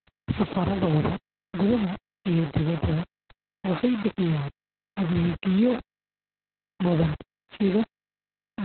safarradooda gudaha iyo dibaddaba. Waxay bixiyaan adeegyo badan sida